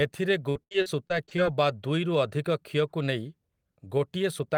ଏଥିରେ ଗୋଟିଏ ସୂତା ଖିଅ ବା ଦୁଇରୁ ଅଧିକ ଖିଅକୁ ନେଇ ଗୋଟିଏ ସୂତା